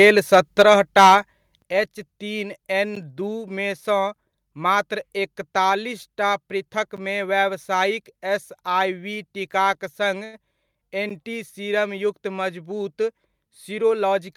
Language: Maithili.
गेल सत्रहटा एच तीन एन दूमेसँ मात्र एकतालीसटा पृथक्मे व्यावसायिक एसआइवी टीकाक सङ्ग एंटीसीरम युक्त मजबूत सीरोलॉजिकल